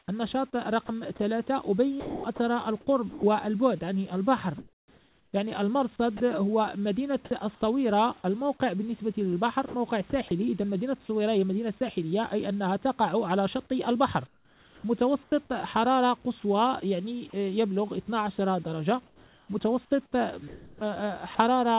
النشاط رقم ثلاثة أبين أثر القرب والبعد عن البحر يعني المرصد هو مدينة الصويرة الموقع بالنسبة للبحر موقع ساحلي إذا مدينة الصويرة هي مدينة ساحلية أي أنها تقع على شط البحر متوسط حرارة قصوى يعني يبلغ 12 درجة متوسط آه، آه، حرارة